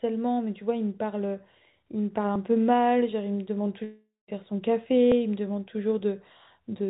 l'harcèlement, mais tu vois il me parle il me parle un peu mal, genre il me demande toujours faire son café, il me demande toujours de de-